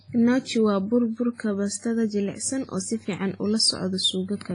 Gnocchi waa bur burka baastada jilicsan oo si fiican ula socda suugo